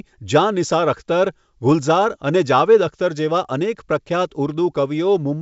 જાં નિસાર અખ્તર, ગુલઝાર અને જાવેદ અખ્તર જેવા અનેક પ્રખ્યાત ઉર્દૂ કવિઓ